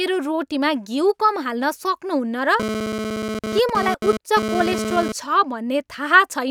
मेरो रोटीमा घिउ कम हाल्न सक्नुहुन्न र? के मलाई उच्च कोलेस्ट्रोल छ भन्ने थाहा छैन?